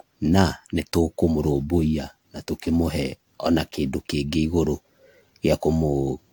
na nĩtũkũmũrũmbũiya na tũkĩmũhe ona kĩndũ kĩngĩ igũrũ gĩa kũmũ